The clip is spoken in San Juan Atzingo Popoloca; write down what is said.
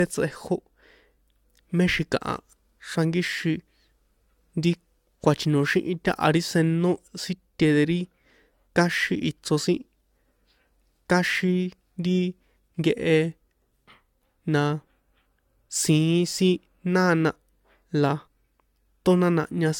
tsejó mé xi̱kaha xrankíxin ri kuachinoxíhin táha ri senó síte de ri káxin ichri sin kaíxin ri nkehe na siín sin nána la tónanaha